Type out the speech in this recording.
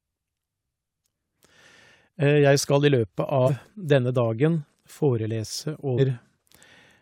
Jeg skal i løpet av denne dagen forelese over